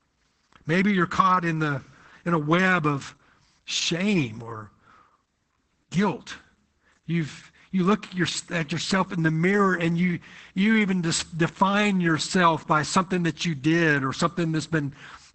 Maybe you're caught in, the, in a web of shame or guilt. You've, you look your, at yourself in the mirror and you, you even dis- define yourself by something that you did or something that's been